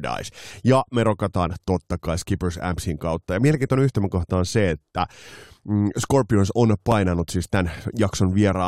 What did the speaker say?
Dies. Ja me rokataan totta kai Skippers ampsin kautta. Ja mielenkiintoinen yhtymäkohta on se, että mm, Scorpions on painanut siis tämän jakson vieraan,